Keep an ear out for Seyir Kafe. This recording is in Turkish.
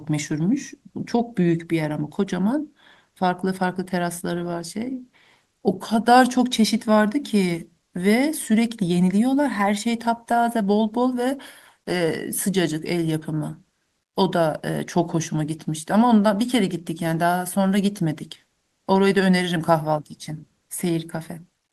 meşhurmuş. Çok büyük bir yer ama kocaman. Farklı farklı terasları var şey. O kadar çok çeşit vardı ki ve sürekli yeniliyorlar. Her şey taptaze, bol bol ve e, sıcacık el yapımı. O da e, çok hoşuma gitmişti. Ama ondan bir kere gittik yani daha sonra gitmedik. Orayı da öneririm kahvaltı için. Seyir Kafe.